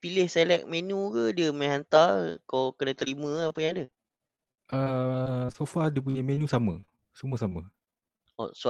pilih select menu ke dia main hantar kau kena terima apa yang ada? Uh, so far dia punya menu sama. Semua sama. Oh, so